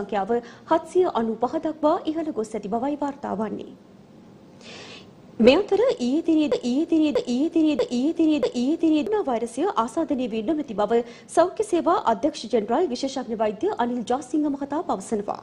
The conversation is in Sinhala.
සංඛ්‍යාව 795 දක්වා ඉහළ ගොස් ඇති බවයි වාර්තා වන්නේ. මේ අතර ඊයේ දිනේදී කොරෝනා වෛරසය ආසාදනය වී නොමැති බව සෞඛ්‍ය සේවා අධ්‍යක්ෂ ජෙනරාල් විශේෂඥ වෛද්‍ය අනිල් ජාසිංහ මහතා පවසනවා.